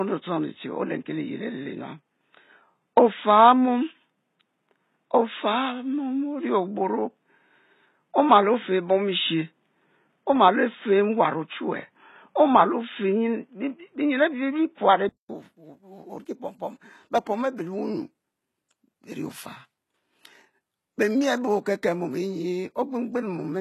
tchony che olenlsi liyel ali li nyuam, o’fa mom, ofa mom o’ri ogburo omal o’fe bom eshe ounul o’fe nwun o chuwue, omal o’fo biri puut abeh we oui ki pompom, pefom abe lewu-nyu beri o’fa, bemi gbek